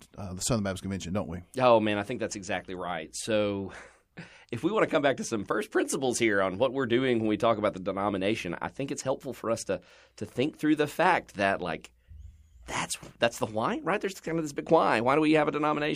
uh, the Southern Baptist Convention, don't we? Oh, man, I think that's exactly right. So, if we want to come back to some first principles here on what we're doing when we talk about the denomination, I think it's helpful for us to to think through the fact that like that's that's the why, right? There's kind of this big why. Why do we have a denomination?